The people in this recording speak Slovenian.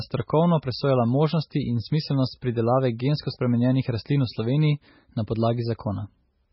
strokovno presojala možnosti in smiselnost pridelave gensko spremenjenih rastlin v Sloveniji na podlagi zakona.